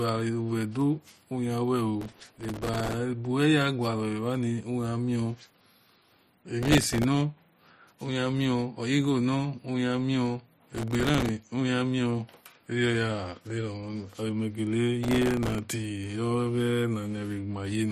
ebalu bhe edo uyan lue ooo ebuwe ya gualor bha ni uyan mion emhiesi nor uyan mion igho egbera-mhen uyan mion irio ya olimegele ye elenu oghena bhegima yenu